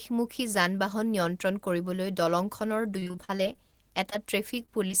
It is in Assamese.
দিশমুখী যান বাহন নিয়ন্ত্ৰণ কৰিবলৈ দলংখনৰ দুয়োফালে এটা ট্ৰেফিক পুলিচ